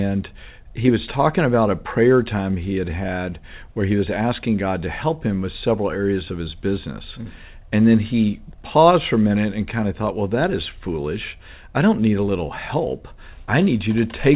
and he was talking about a prayer time he had had where he was asking God to help him with several areas of his business. Mm. And then he paused for a minute and kind of thought, well, that is foolish. I don't need a little help. I need you to take